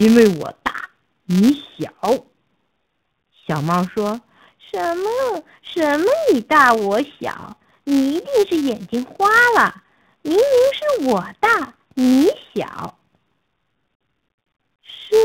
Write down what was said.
因为我大，你小。小猫说什么？什么？你大我小？你一定是眼睛花了，明明是我大，你小。狮